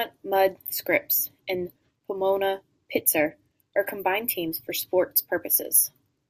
Claremont-Mudd-Scripps and Pomona-Pitzer are combined teams for sports purposes.